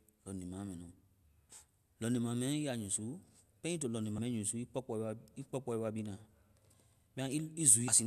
lɔŋtima mɛ nu. Lɔŋtima mɛ ii ya yusu, pɛŋ ii to lɔŋtima mɛ yusu-ii kpɔkpɔ wa-ii kpɔkpɔ wa bi na. Bɛma ii zúuɛ kpasina